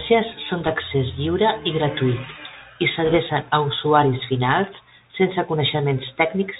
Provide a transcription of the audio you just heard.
són d'accés lliure i gratuït, i s'adrecen a usuaris finals sense coneixements tècnics